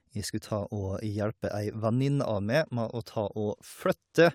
Jeg skulle ta og hjelpe ei venninne av meg med å ta og flytte.